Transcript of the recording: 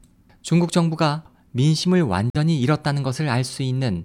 중국 정부가 민심을 완전히 잃었다는 것을 알 수 있는